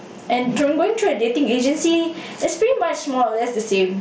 and through going through a dating agency is pretty much more or less the same